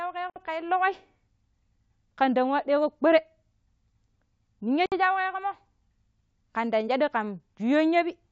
ƙe illiƙoi ƙandang wa ɗeko kpa̱re ninya shauɗemo ƙandang shaɗi ƙen shuwa̱n yapi,